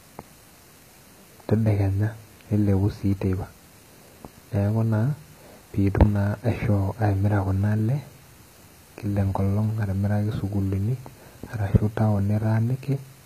tedekenya nilepu sii teipa pee indim naa atimira Kuna le Kila enkolong atimiraki sukuulini arashu taon nitaaniki